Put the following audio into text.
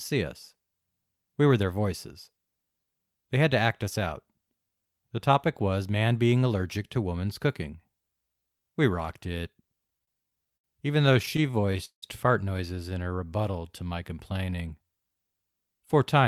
see us. We were their voices. They had to act us out. The topic was man being allergic to woman's cooking. We rocked it, even though she voiced fart noises in her rebuttal to my complaining. Four times